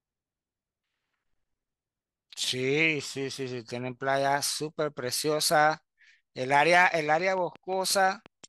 Sí, sí, sí, sí, tienen playas súper preciosas. El área, el área boscosa,